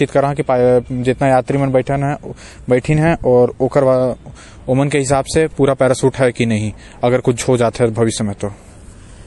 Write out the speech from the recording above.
लहू।